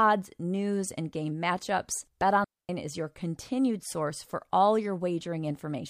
odds, news, and game matchups. BetOnline is your continued source for all your wagering information,